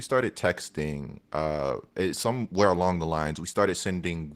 started texting, uh, it, somewhere along the lines, we started sending